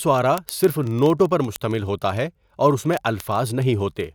چِتّسوارا صرف نوٹوں پر مشتمل ہوتا ہے اور اس میں الفاظ نہیں ہوتے۔